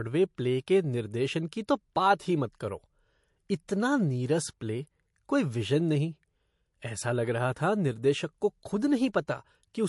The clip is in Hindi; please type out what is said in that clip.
प्ले के निर्देशन की तो बात ही मत करो। इतना नीरस प्ले, कोई विज़न नहीं। ऐसा लग रहा था निर्देशक को खुद नहीं पता था कि